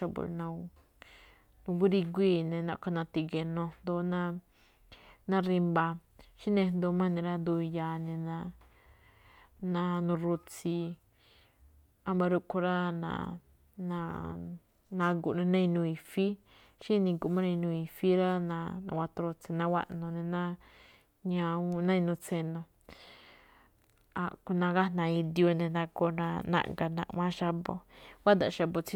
xa̱bo̱ naguri̱guíi̱ne̱ na̱ꞌkha̱ nu̱ti̱ge̱e̱ nujndoo ná-na rimbaa. Xí nijndoo má ne̱ rá, nduya̱a̱ ne̱ ná nu̱ru̱tsii̱. Wámba̱ rúꞌkhue̱n rá, ná. nago̱ꞌ ná inuu i̱fui̱í. Xí nigo̱ꞌ má ne̱ ná inuu i̱fui̱í rá, nawatro̱tse̱, nawaꞌno̱ ne̱ ná ñawúun ná inuu tse̱no̱. A̱ꞌkhue̱n nagájna̱a̱ idiuune̱ nago naꞌga̱ ne̱, naꞌwa̱a̱n xa̱bo̱. Guáda̱ꞌ xa̱bo̱ tsí